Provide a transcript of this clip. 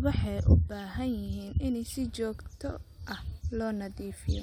waxay u baahan yihiin in si joogto ah loo nadiifiyo.